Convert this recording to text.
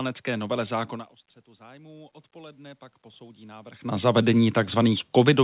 poslanecké novele zákona o střetu zájmů. Odpoledne pak posoudí návrh na zavedení tzv. covidových